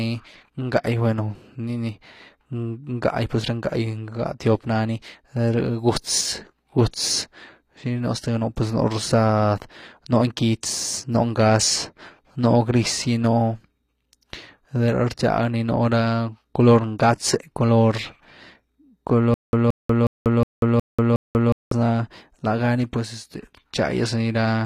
ni ngáh gy, bueno nii ni, bgá’gy pues rá ngáh’gy tiop na nii, de rh gútz – gútz, ¿ xinii nú zth ganóh? Pues nú rosad, nú quitz, nú ngáz, nú gris’gy nú, de rh rchag ni nú ra color ngátz’e, color- color ná lagani pues este rchagyas nii ra,